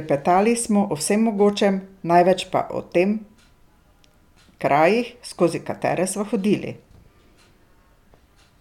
Klepetali sva o vsem mogočem, največ pa o tem krajih, skozi katere sva hodili.